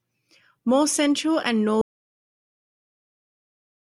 More Central and Northern sunnier